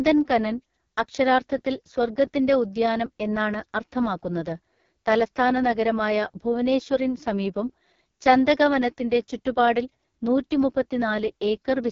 നന്ദൻകനൻ, അക്ഷരാർത്ഥത്തിൽ സ്വർഗ്ഗത്തിന്റെ ഉദ്യാനം എന്നാണ് അർത്ഥമാക്കുന്നത്, തലസ്ഥാന നഗരമായ ഭുവനേശ്വറിന് സമീപം ചന്ദക വനത്തിന്റെ ചുറ്റുപാടിൽ നൂറ്റിമുപ്പത്തിനാല് ഏക്കർ